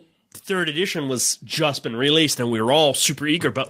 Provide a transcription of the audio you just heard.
third edition was just been released and we were all super eager, but